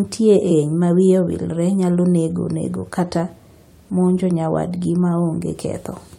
mantie keny ma wiye owilore nyalo nego nego kata monjo nyawadgi ma onge ketho.